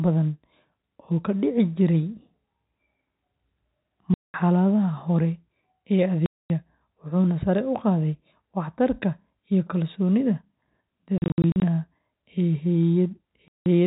badan oo ka dhici jiray marxaladaha hore ee adeegga, wuxuuna sare u qaadaa waxtarka iyo kalsoonida dadweynaha ee hay’adaha